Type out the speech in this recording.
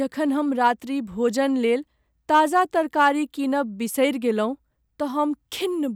जखन हम रात्रि भोजनलेल ताजा तरकारी कीनब बिसरि गेलहुँ त हम खिन्न